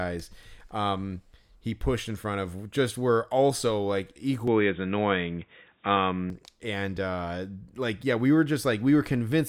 guys, um, he pushed in front of just were also like equally as annoying. Um, and uh, like yeah, we were just like we were convinced